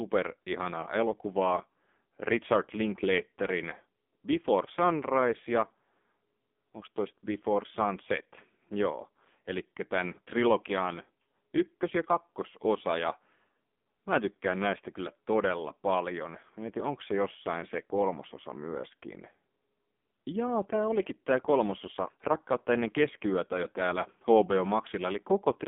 super ihanaa elokuvaa. Richard Linklaterin Before Sunrise ja ostoista Before Sunset. Joo, eli tämän trilogian ykkös- ja kakkososa ja mä tykkään näistä kyllä todella paljon. Mä mietin, onko se jossain se kolmososa myöskin. Jaa, tää olikin tää kolmososa. Rakkautta ennen keskiyötä jo täällä HBO Maxilla, eli koko